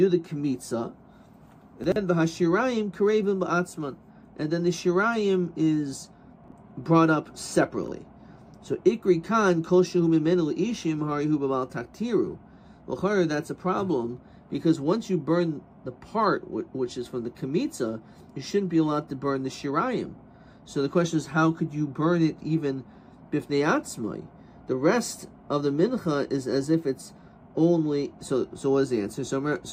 do the kemitza, and then the hashirayim karevim ba'atzman, and then the shirayim is brought up separately. So Ikri Khan Koshehu Mimenu Ishim Harihu Babal Taktiru. Well, that's a problem because once you burn the part which is from the Kamitza, you shouldn't be allowed to burn the Shirayim. So the question is, how could you burn it even Bifneatzmai? The rest of the Mincha is as if it's only. So, so what is the answer? So,